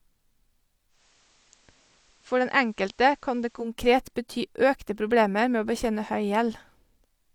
For den enkelte kan det konkret bety økte problemer med å betjene høy gjeld.